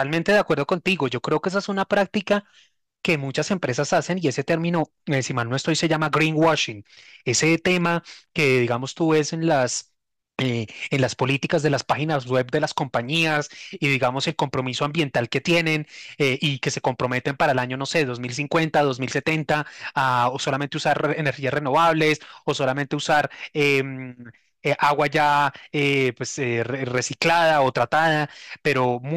totalmente de acuerdo contigo, yo creo que esa es una práctica. que muchas empresas hacen, y ese término, eh, si mal no estoy, se llama greenwashing. Ese tema que, digamos, tú ves en las, eh, en las políticas de las páginas web de las compañías y, digamos, el compromiso ambiental que tienen eh, y que se comprometen para el año, no sé, dos dos mil cincuenta dos mil setenta a, o solamente usar re- energías renovables o solamente usar... em, eh, agua ya eh, pues, eh, re- reciclada o tratada pero